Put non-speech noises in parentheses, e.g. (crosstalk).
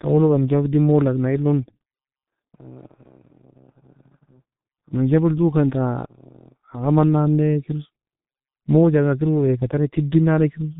tawoe log aman jabdi molo agna eilo. (hesitation) aman jabid joekan ta (hesitation) aman nan ne kir موجا ga kir wer wer tala tibid en nan ne kir